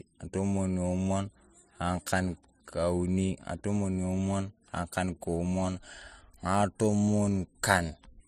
ngatomoniomuon kang’akan kauni ngatomonkan